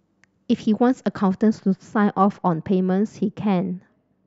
if he wants accountants to sign off on payments he can